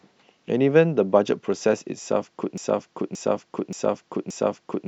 and even the budget process itself could